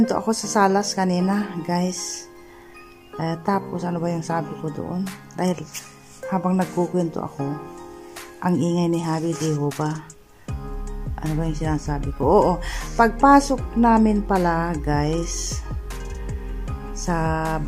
ako sa salas kanina, guys? Uh, tapos, ano ba yung sabi ko doon? Dahil habang nagkukwento ako, ang ingay ni Habi ba Ano ba yung sinasabi ko? Oo, pagpasok namin pala, guys, sa